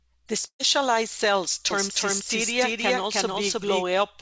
The specialized cells termed cystidia can also be